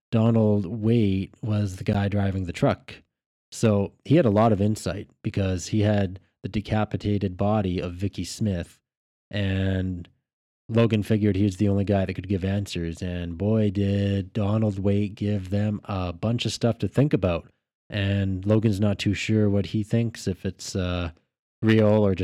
Donald Waite was the guy driving the truck. So, he had a lot of insight because he had the decapitated body of Vicky Smith and Logan figured he was the only guy that could give answers, and boy, did Donald Waite give them a bunch of stuff to think about and Logan's not too sure what he thinks if it's uh, real or